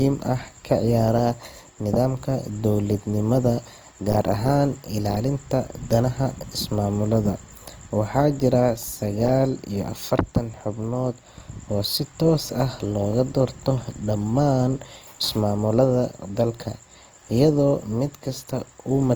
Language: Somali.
ah ka ciyaaraa nidaamka dowladnimada gaar ahaan ilaalinta danaha ismaamullada. Waxaa jira sagaal iyo afartan xubnood oo si toos ah looga doorto dhamaan ismaamullada dalka, iyadoo mid kasta uu